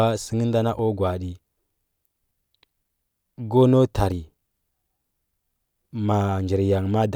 sɚ ngɚ nda na o gwa adi go nau tarɚ ma. a njir ya ngɚ ma